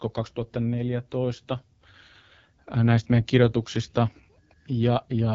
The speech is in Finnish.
2014, äh, näistä meidän kirjoituksista – ja, ja,